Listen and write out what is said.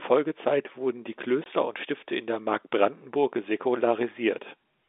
Folgezeit wurden die Klöster und Stifte in der Mark Brandenburg säkularisiert.